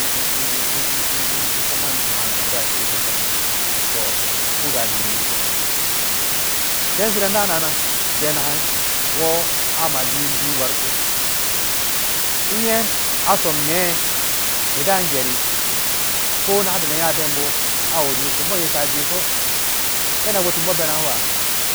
pokmanna nebuden epensaranan toh pukden alin bingo pensiran danan gennagan woo amaliibin wriko innye asom nee nedan geri ko naga denan nya benbo awo zugukun mokeka jeso penan gon tep mobenanwa